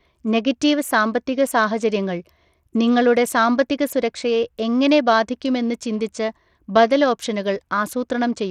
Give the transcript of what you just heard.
negative സാമ്പത്തിക സാഹചര്യങ്ങൾ നിങ്ങളുടെ സാമ്പത്തിക സുരക്ഷയെ എങ്ങനെ ബാധിക്കുമെന്ന് ചിന്തിച്ച് ബദൽ ഓപ്ഷനുകൾ ആസൂത്രണം